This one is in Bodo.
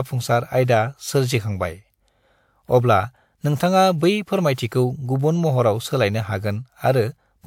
जाफुंसार आयदा सोरजिखांबाय, अब्ला नोंथाङा बै फोरमायथिखौ गुबुन महराव सोलायनो हागोन आरो